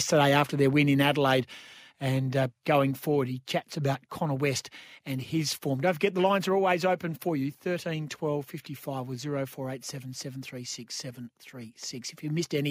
yesterday after their win in Adelaide. And uh, going forward, he chats about Connor West and his form. Don't forget the lines are always open for you 13 12 55 with 0487 736. If you missed any